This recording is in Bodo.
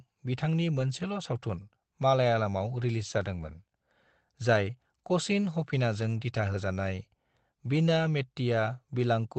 बिथांनि मोनसेल' सावथुन मालयालमाव रिलिज जादोंमोन, जाय क'चिन हनीफाजों दिथाहोजानाय 'वीणा मेत्तिया विलांगुकल'मोन।